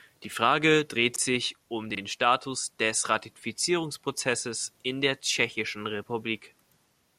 Die Frage dreht sich um den Status des Ratifizierungsprozesses in der Tschechischen Republik.